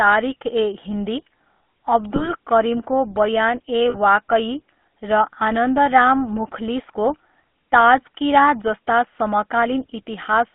तारिख ए हिन्दी, अब्दुल करिमको बयान ए वाकई र आनन्द राम मुखलिसको ताजकिरा जस्ता समकालीन इतिहासहरूमा